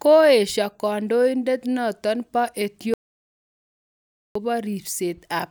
Koesho kandoindet notok pa Ethiopia akopo ripset ap